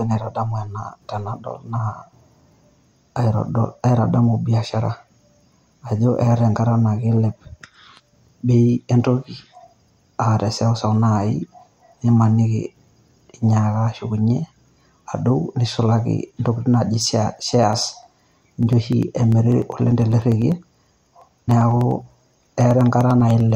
naitadamu Nanu ena tenadol naa kaitadamu biashara tenadol ajo eeta enkata naa kelelek Bei entoki aa teseuseu naii neisulaki entokitin' naaji cheas cheas, ninche oshi emiri oleng' tele rrekie neeku eeta enkata nailep